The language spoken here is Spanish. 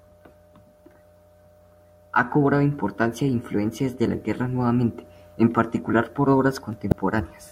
Ha cobrado importancia e influencia desde la guerra nuevamente, en particular por obras contemporáneas.